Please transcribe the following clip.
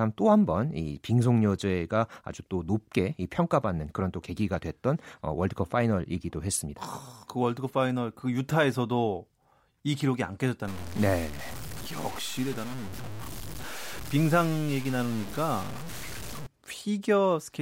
또 한번이 빙속 여제가 아주 또 높게 이 평가받는 그런 또 계기가 됐던 어, 월드컵 파이널이기도 했습니다. 아, 그 월드컵 파이널 그유 기타에서도 이 기록이 안 깨졌다는 겁니다. 네. 역시 대단합니다. 빙상 얘기 나누니까 피겨 스케이팅